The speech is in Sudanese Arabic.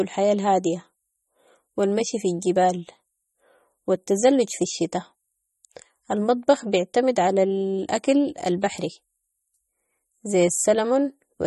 الحياة الهادية و المشي في الجبال و التزلج في الشتاء. المطبخ بعتمد على ال- اكل البحري زي السلمون و